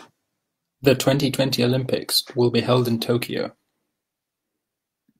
The twenty-twenty Olympics will be held in Tokyo.